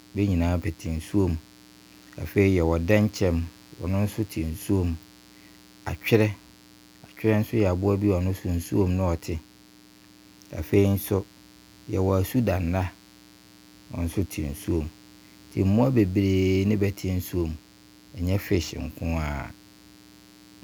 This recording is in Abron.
ɔda nsuo mu. Afei, yɛwɔ mmoa bi te sɛ Dekyɛm ɔno nso te nsuo mu. Atwerɛ nso yɛ aboa bi a, ɔno nso nsuo mu na ɔte. Afei nso, yɛwɔ Asudanna, ɔno nso te nsuo mu Nti mmoa bebree ne bɛte nsuo mu, nyɛ fish nkoaa